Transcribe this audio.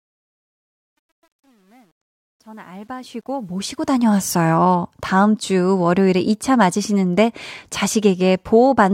3637님은 전 알바 쉬고 모시고 다녀왔어요. 다음 주 월요일에 2차 맞으시는데 자식에게 보호받는